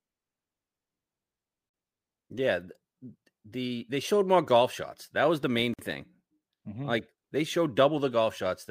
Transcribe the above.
yeah, the they showed more golf shots. That was the main thing. Mm-hmm. Like they showed double the golf shots